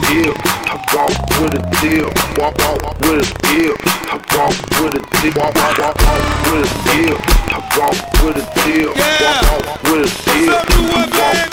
with a deal. I walk with a deal. Walk, walk, walk, with a deal walk with a deal. Yeah. Walk with a deal. Walk